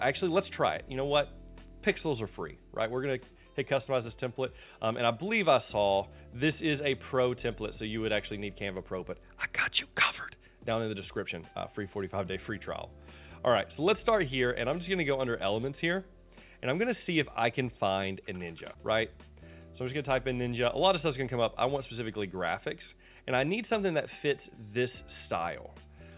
actually, let's try it. You know what? Pixels are free, right? We're gonna hit customize this template. Um, and I believe I saw this is a pro template, so you would actually need Canva Pro, but I got you covered down in the description, uh, free 45 day free trial. All right, so let's start here, and I'm just gonna go under elements here, and I'm gonna see if I can find a ninja, right? So I'm just gonna type in Ninja. A lot of stuff's gonna come up. I want specifically graphics, and I need something that fits this style.